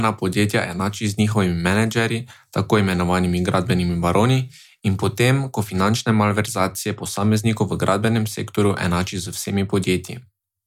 podjetja enači z njihovimi menedžerji, tako imenovanimi gradbenimi baroni, in potem ko finančne malverzacije posameznikov v gradbenem sektorju enači z vsemi podjetji.